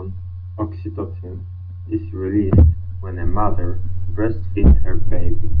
oxytocin is released when a mother breastfeeds her baby.